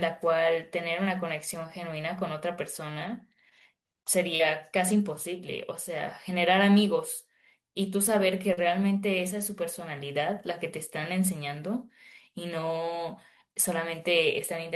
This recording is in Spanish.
la cual tener una conexión genuina con otra persona sería casi imposible, o sea, generar amigos y tú saber que realmente esa es su personalidad, la que te están enseñando y no solamente están